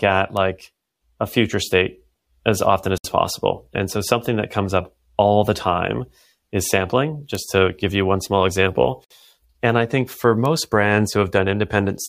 at like a future state as often as possible. And so something that comes up all the time is sampling, just to give you one small example. And I think for most brands who have done independent